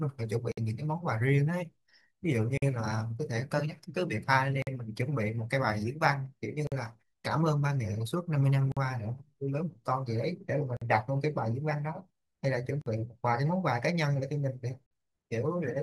mình phải chuẩn bị những cái món quà riêng ấy ví dụ như là có thể cân nhắc cứ việc hai anh em mình chuẩn bị một cái bài diễn văn kiểu như là cảm ơn ba mẹ suốt 50 năm qua nữa nuôi lớn một con gì đấy để mà mình đặt luôn cái bài diễn văn đó hay là chuẩn bị một vài cái món quà cá nhân để cho mình kiểu để